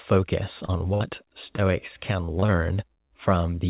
focus on what Stoics can learn from the